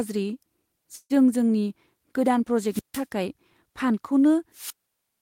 गाज्रि, जों जोंनि गोदान प्रजेक्टनि थाखाय फान्डखौनो